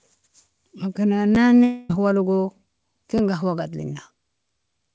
Makana naini gahwalogo ken gahwaga adlina.